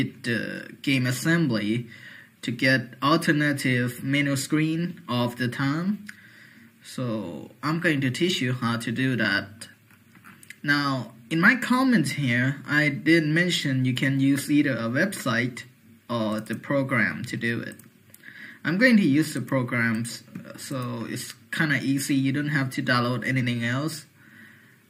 edit the game assembly to get alternative menu screen of the time. So I'm going to teach you how to do that. Now, in my comments here, I did mention you can use either a website or the program to do it. I'm going to use the programs, uh, so it's kind of easy. You don't have to download anything else.